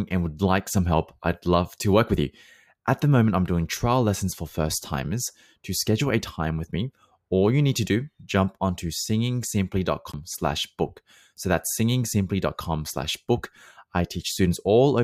and would like some help, I'd love to work with you. At the moment, I'm doing trial lessons for first timers. To schedule a time with me, all you need to do, jump onto singingsimply.com slash book. So that's singingsimply.com slash book. I teach students all over